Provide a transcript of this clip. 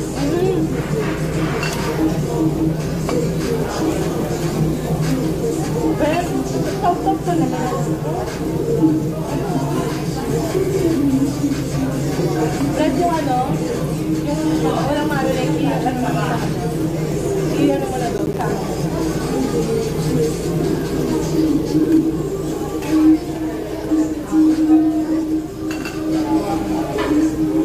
ano mo na doon sa akin.